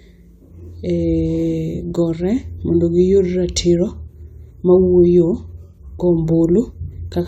e gore mondo gi yud ratiro ma wuoyo go ombulu kaka